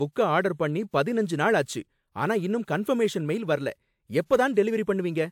புக்க ஆர்டர் பண்ணி பதினஞ்சு நாள் ஆச்சு, ஆனா இன்னும் கன்ஃபர்மேஷன் மெயில் வரல. எப்ப தான் டெலிவெரி பண்ணுவீங்க?